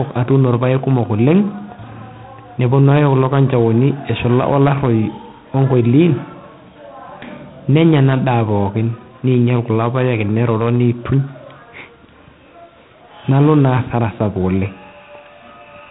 atuuno irpaek kumok oleng, neponu ake kulo kanchaoni eshula olarroi onkoiliin, nenya enadaa pookin. Ninyal kulo paek, neroro nituny, nalo naa asara sapuk oleng.